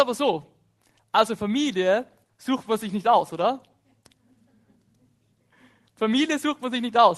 aber so, also Familie sucht man sich nicht aus, oder? Familie sucht man sich nicht aus.